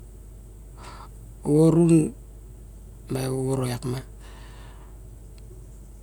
woworo runn mah eh woworo iakmah